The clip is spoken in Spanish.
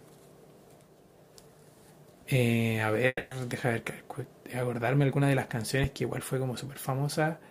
Eh, a ver, deja ver, acordarme alguna de las canciones que igual fue como súper famosa.